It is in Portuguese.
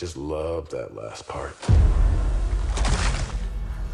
just love that last part.